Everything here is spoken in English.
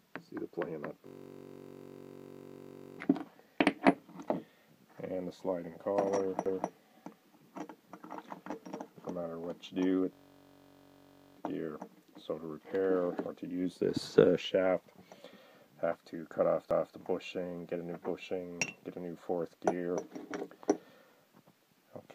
see the play in that the sliding collar. No matter what you do, it's gear. So to repair or to use this uh, shaft, have to cut off the bushing, get a new bushing, get a new fourth gear.